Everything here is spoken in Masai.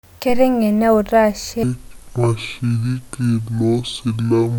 Keiteng'en neutaa sheikh washiriki loo silamu